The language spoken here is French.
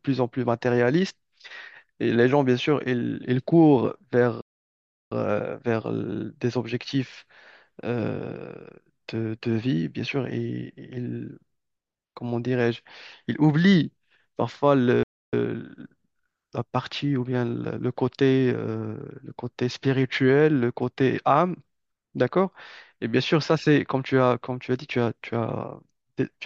plus en plus matérialiste. Et les gens, bien sûr, ils, ils courent vers, euh, vers l- des objectifs euh, de, de vie, bien sûr, et ils, comment dirais-je, ils oublient parfois le, la partie ou bien le, le côté, euh, le côté spirituel, le côté âme. D'accord? Et bien sûr, ça, c'est comme tu as, comme tu as dit, tu as, tu as, tu